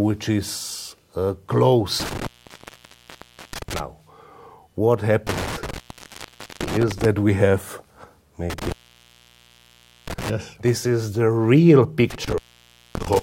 which is uh, close Now, what happened that we have, maybe Yes. This is the real picture